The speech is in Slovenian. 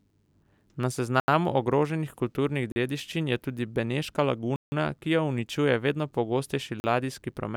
Na seznamu ogroženih kulturnih dediščin je tudi beneška laguna, ki jo uničuje vedno pogostejši ladijski